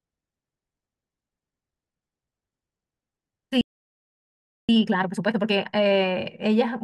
Sí, claro, por supuesto, porque eh, ellas,